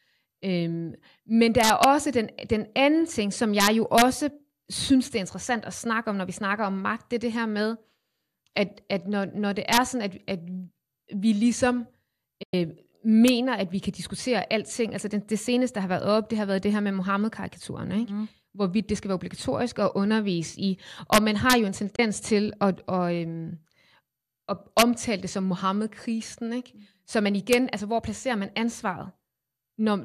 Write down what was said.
Øhm, men der er også den, den anden ting, som jeg jo også synes, det er interessant at snakke om, når vi snakker om magt, det er det her med, at, at når, når det er sådan, at, at vi ligesom øh, mener, at vi kan diskutere alting, altså det, det seneste, der har været op, det har været det her med Mohammed-karikaturen, ikke? Mm. hvorvidt det skal være obligatorisk at undervise i, og man har jo en tendens til at, at, at, øhm, og omtalte det som Mohammed-krisen, ikke? Mm. Så man igen, altså hvor placerer man ansvaret, når,